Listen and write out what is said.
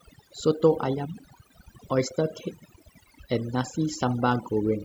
Soto Ayam Oyster Cake and Nasi Sambal Goreng